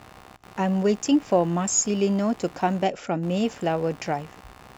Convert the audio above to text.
I am waiting for Marcelino to come back from Mayflower Drive